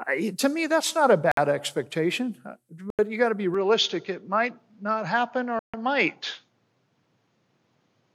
I, to me, that's not a bad expectation, uh, but you got to be realistic. It might not happen or it might.